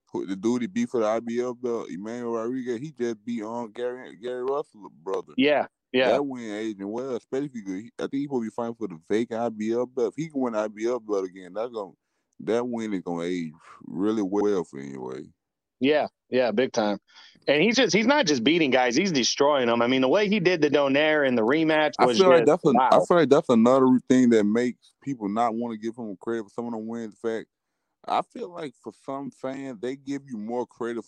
the dude he beat for the IBF belt, Emmanuel Rodriguez, he just beat on Gary Gary Russell, brother. Yeah, yeah. That win agent well, especially if he, I think he be fighting for the vacant IBF belt. If he can win IBF belt again, that's gonna that win is gonna age really well for anyway. Yeah, yeah, big time. And he's just he's not just beating guys, he's destroying them. I mean, the way he did the Donaire in the rematch was I feel, like that's, a, wow. I feel like that's another thing that makes people not want to give him credit for some of the wins. In fact, I feel like for some fans, they give you more credit